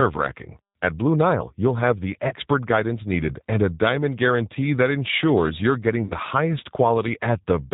nerve wracking. At Blue Nile, you'll have the expert guidance needed and a diamond guarantee that ensures you're getting the highest quality at the